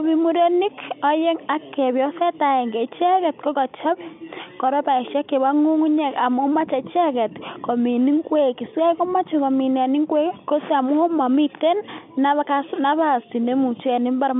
komi murenik oeng'u ak chepyoset agenge ,icheget kokachop koropaisiek chebo ng'ung'unyek amun moche icheget komin ngwek, sikaikomoche komin ngwek kotamun momiten napas en mbaar